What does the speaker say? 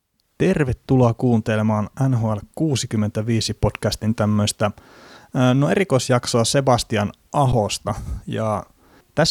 Tervetuloa kuuntelemaan NHL 65 podcastin tämmöistä no erikoisjaksoa Sebastian Ahosta. Ja tässä